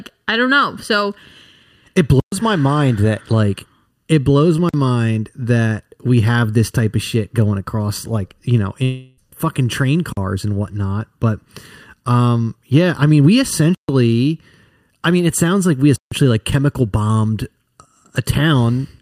I don't know. So it blows my mind that like it blows my mind that we have this type of shit going across like you know in fucking train cars and whatnot. But um, yeah, I mean we essentially. I mean, it sounds like we essentially like chemical bombed a town